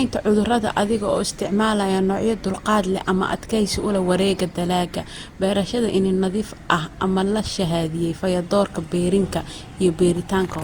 cudurrada adiga oo isticmaalaya noocyo dulqaad leh ama adkaysi u leh, wareegga dalagga, beerashada iniin nadiif ah ama la shahaadiyey, fayadhowrka berrinka iyo beeritaanka